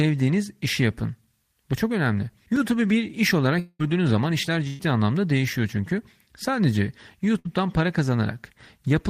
Sevdiğiniz işi yapın. Bu çok önemli. YouTube'u bir iş olarak gördüğünüz zaman işler ciddi anlamda değişiyor çünkü. Sadece YouTube'dan para kazanarak yapılan